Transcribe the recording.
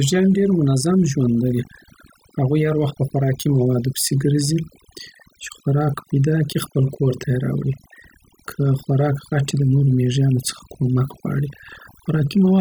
مېزيان ډېر منظم ژوند لری هغوی هر وخت په خوارکی موادو پسی ګرزی چی خورک پیدا کی خپل کورته یی راوړی که خوراک غټ یی له نورو میږیانو کومک غواړی خوارکی مواد